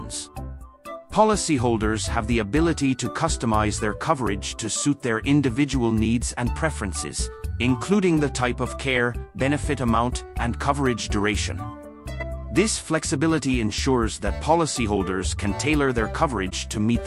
Policyholders have the ability to customize their coverage to suit their individual needs and preferences, including the type of care, benefit amount, and coverage duration. This flexibility ensures that policyholders can tailor their coverage to meet